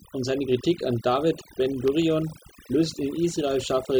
und seine Kritik an David Ben-Gurion lösten in Israel scharfe